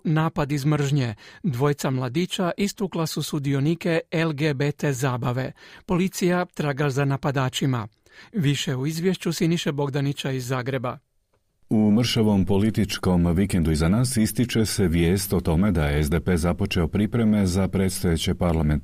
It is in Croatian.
napad iz mržnje. Dvojca mladića istukla su sudionike LGBT zabave. Policija traga za napadačima. Više u izvješću Siniše Bogdanića iz Zagreba. U mršavom političkom vikendu iza nas ističe se vijest o tome da je SDP započeo pripreme za predstojeće parlamentarne